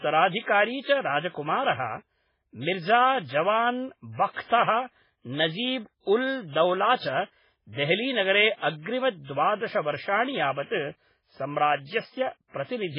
उत्तराधिकारी च राजकुमारः मिर्जा जवान बख्तः नजीब उल दौला च देहलीनगरे अग्रिमद्वादश वर्षाणि यावत् सम्राज्यस्य